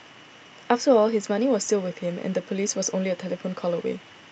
after all his money was still with him and the police was only a telephone call away